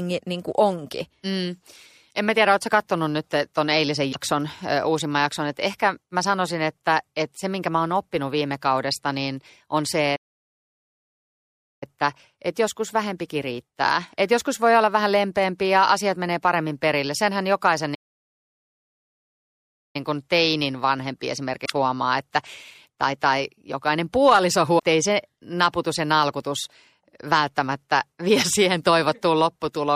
jengi niinku onkin. Mm. En mä tiedä, ootko katsonut nyt ton eilisen jakson, uusimman jakson, että ehkä mä sanoisin, että, että se minkä mä oon oppinut viime kaudesta, niin on se, että, että joskus vähempikin riittää. Että joskus voi olla vähän lempeämpi ja asiat menee paremmin perille. Senhän jokaisen niin kuin teinin vanhempi esimerkiksi huomaa, että tai, tai jokainen puoliso että ei se naputus ja nalkutus välttämättä vie siihen toivottuun lopputulokseen.